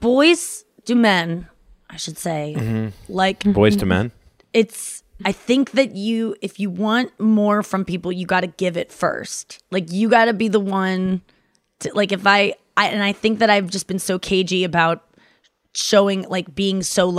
boys do men i should say mm-hmm. like boys to men it's i think that you if you want more from people you got to give it first like you got to be the one to like if i I and I think that I've just been so cagey about showing like being so